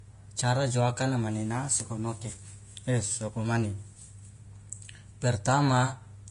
joakan manena sokonoke esokomane pertama